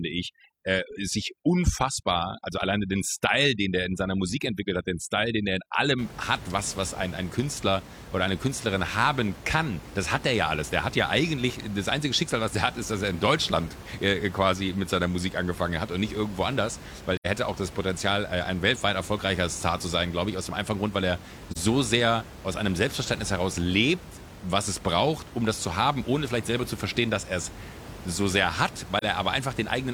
ich, äh, sich unfassbar, also alleine den Style, den der in seiner Musik entwickelt hat, den Style, den der in allem hat, was, was ein, ein Künstler oder eine Künstlerin haben passieren kann, das hat er ja alles. Der hat ja eigentlich, das einzige Schicksal, was er hat, ist, dass er in Deutschland äh, quasi mit seiner Musik angefangen hat und nicht irgendwo anders, weil hätte auch das Potenzial, äh, ein weltweit erfolgreicher Star zu sein, glaube ich, aus dem einfachen Grund, weil er so sehr aus einem Selbstverständnis heraus lebt, was es braucht, um das zu haben, ohne vielleicht selber zu verstehen, dass er es so sehr hat, weil er aber einfach den eigenen